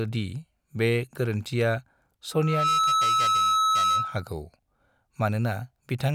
दि बे गोरोन्थिया सनियानि थाखाय जादों जानो हागौ, मानोना बिथाङा